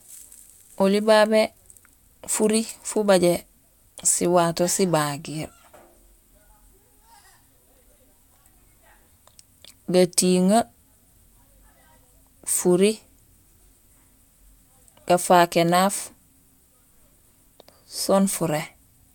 Oli babé furi fabajé siwato sibagiir: gatiiŋee, furi, gafaak énaaf soon furé.